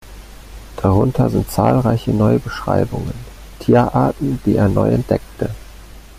Darunter sind zahlreiche Neubeschreibungen, Tierarten die er neu entdeckte.